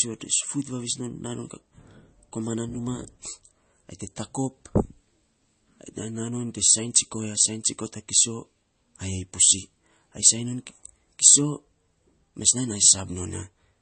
te fuit vavis non na non komana na numa ai te takop ai te na ai te sainy ya sainy tsiko ta kiso ai pusi ai sainy non kiso, mes nainy ai sab non ya